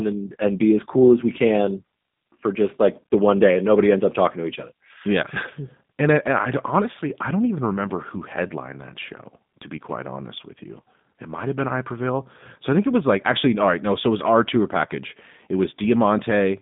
and, and be as cool as we can for just like the one day and nobody ends up talking to each other. Yeah. and I, uh, I honestly, I don't even remember who headlined that show, to be quite honest with you. It might have been I Prevail. So I think it was like, actually, all right, no. So it was our tour package. It was Diamante,